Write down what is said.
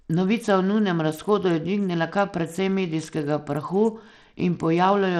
Novica o njunem razhodu je dvignila kar precej medijskega prahu in pojavljalo